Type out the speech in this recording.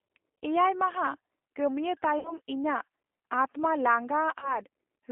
᱗ ᱢᱟᱦᱟ ᱠᱟᱹᱢᱤᱭ ᱛᱟᱭᱚᱢ ᱤᱧᱟᱹᱜ ᱟᱛᱢᱟ ᱞᱟᱸᱜᱟ ᱟᱨ